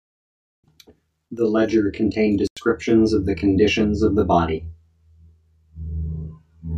The ledger contained descriptions of the conditions of the body.